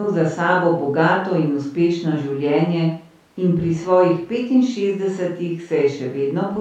za sabo bogato in uspešno življenje in pri svojih petinšestdesetih se je še vedno